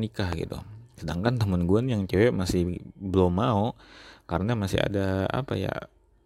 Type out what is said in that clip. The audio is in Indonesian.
nikah gitu sedangkan temen gua yang cewek masih belum mau karena masih ada apa ya